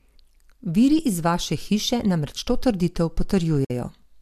Viri iz vaše hiše namreč to trditev potrjujejo!